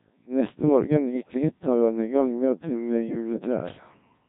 Neste morgen gikk litauerne i gang med å trimme juletrær.